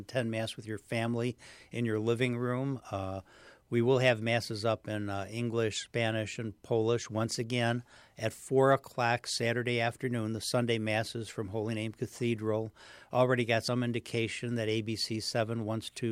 attend mass with your family in your living room. Uh, we will have masses up in uh, English, Spanish, and Polish once again at 4 o'clock Saturday afternoon. The Sunday masses from Holy Name Cathedral. Already got some indication that ABC 7 wants to